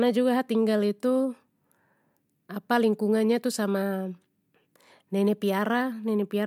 juga a tinggal itu, lingkungannya tu sama nene piara, nene piara